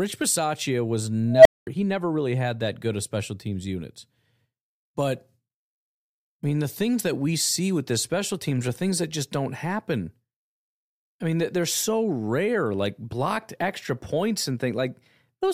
Rich Bisaccia was never, he never really had that good a special teams units. But, I mean, the things that we see with the special teams are things that just don't happen. I mean, they're so rare, like blocked extra points and things. Like, those